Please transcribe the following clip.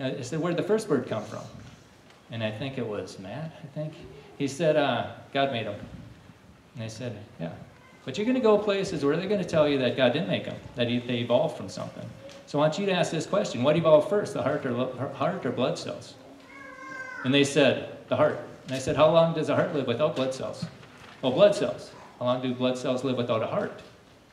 And I said, where'd the first bird come from? And I think it was Matt, I think. He said, uh, God made him. And I said, yeah, but you're going to go places where they're going to tell you that God didn't make them, that he, they evolved from something. So I want you to ask this question What evolved first, the heart or, heart or blood cells? And they said, The heart. And I said, How long does a heart live without blood cells? Well, blood cells. How long do blood cells live without a heart?